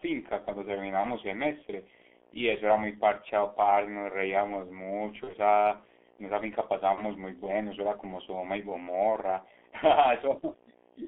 finca cuando terminábamos semestre. Y eso era muy parchado, parce, nos reíamos mucho. Esa, en esa finca pasábamos muy bueno. Eso era como Sodoma y Gomorra. Eso,